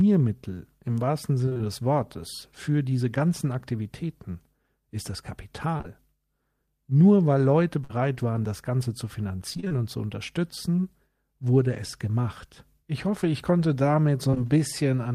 Schmiermittel im wahrsten Sinne des Wortes für diese ganzen Aktivitäten ist das Kapital. Nur weil Leute bereit waren, das Ganze zu finanzieren und zu unterstützen, wurde es gemacht. Ich hoffe, ich konnte damit so ein bisschen an